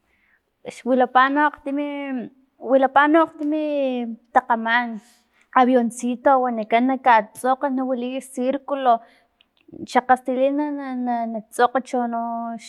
xwilapa no akgtimi wilapa no akgtimi takgaman avioncito wanikan nakatsokgiliy circulo xa kgastilil na na tsokg noxa